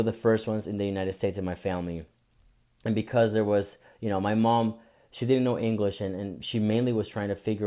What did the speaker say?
the first ones in the United States in my family, and because there was you know my mom she didn't know english and, and she mainly was trying to figure